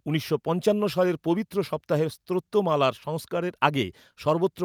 উনিশশো পঞ্চান্ন সালের পবিত্র সপ্তাহের স্তোত্রমালার সংস্কারের আগে সর্বত্র